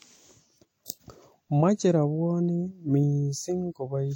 Machei rabwonik missing koboisie